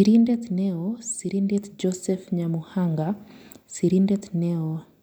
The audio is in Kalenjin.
Sirindet neoo Sirindet Joseph Nyamuhanga. Sirindet